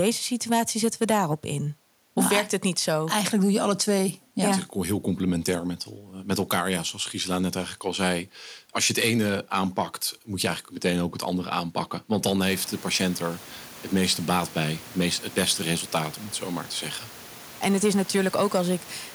deze situatie zetten we daarop in. Of werkt het niet zo? Eigenlijk doe je alle twee. Ja. Het is heel complementair met, met elkaar. Ja, zoals Gisela net eigenlijk al zei. Als je het ene aanpakt, moet je eigenlijk meteen ook het andere aanpakken. Want dan heeft de patiënt er het meeste baat bij. Het, meest, het beste resultaat, om het zo maar te zeggen. En het is natuurlijk ook als ik